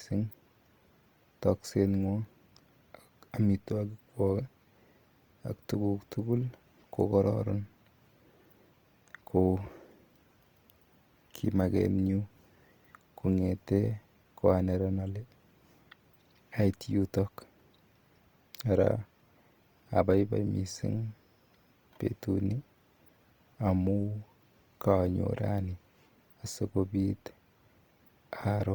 missing takset kwaang amitwagiik kwaak ak tuguuk ko kororon ko kimakeet nyuun kongethen ko a neranik ait yutoog ara abaibai missing betut ni amuun kanyoon raini asikobiit aroor